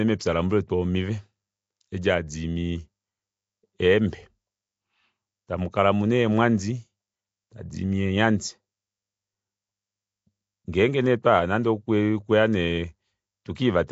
mepya lambuletu omive edi hadiimi eembe tamukala muna eemwandi tadiimi eenyandi ngeenge nee twahala nande okuya nee tukiivatele